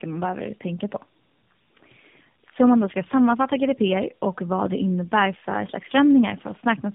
man behöver tänka på. Så om man då ska sammanfatta GDPR och vad det innebär för slags förändringar för oss